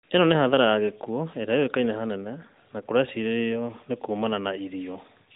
Ĩno nĩ hathara ya gĩkuũ ĩrĩa yũĩkaine hanene, na nĩkũrecirĩrio nĩ kuumana na irio